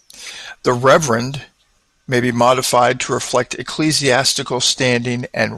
"The Reverend" may be modified to reflect ecclesiastical standing and